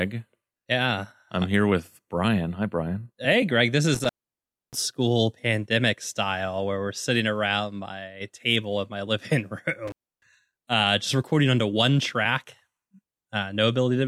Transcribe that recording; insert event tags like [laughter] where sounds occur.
Yeah. I'm uh, here with Brian. Hi Brian. Hey Greg, this is school pandemic style where we're sitting around my table in my [laughs] living room. Uh just recording onto one track. Uh no ability to